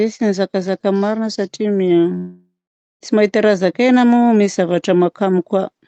Tsy nizakazaka marina aho satria tsy mahita raha zakaina moa misy zavatra mahakamo koa.